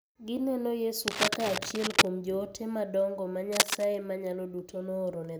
Gineno Yesu kaka achiel kuom joote madongo ma Nyasaye Manyalo Duto nooro ne